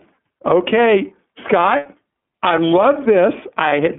Okay. Scott, I love this. I had